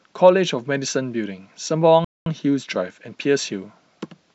College of Medicine Building Sembawang Hills Drive and Peirce Hill